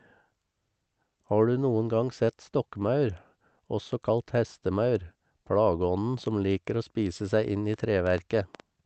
Har du noen gang sett stokkmaur , også kalt hestemaur , plageånden som liker å spise seg inn i treverket?